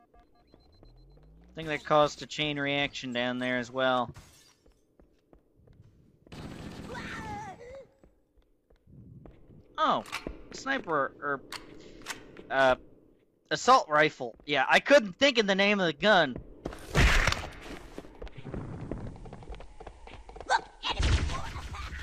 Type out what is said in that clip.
think that caused a chain reaction down there as well. Oh, sniper or uh, assault rifle. Yeah, I couldn't think of the name of the gun.